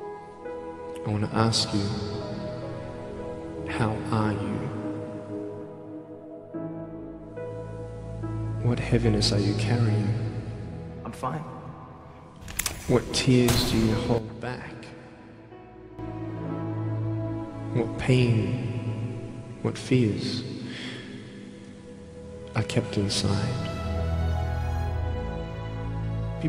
I want to ask you, how are you? What heaviness are you carrying? I'm fine. What tears do you hold back? What pain, what fears are kept inside?